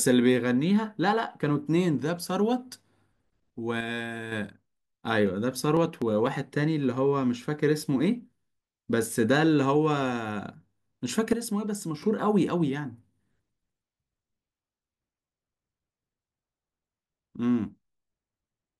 اللي بيغنيها لا لا كانوا اتنين ذاب ثروت و ايوه ذاب ثروت وواحد تاني اللي هو مش فاكر اسمه ايه بس ده اللي هو مش فاكر اسمه ايه بس مشهور قوي قوي يعني امم